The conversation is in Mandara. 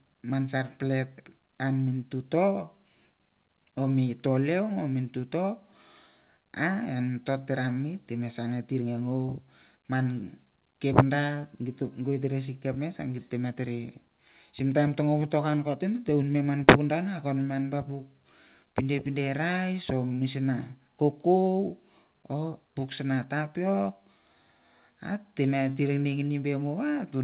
man sa plat an me tutoh or me toilong me tutoh eh ian mito ranmei timesa ranmei timesa tir meh ngou man kepdra gotunuk kepnits gete me tere sim taim ta ngou watokan enkoten un me man minda kon ba puk pindepinde or rice or misin kokou or puk sena tapiok an tame tir ningningni be mon en uhn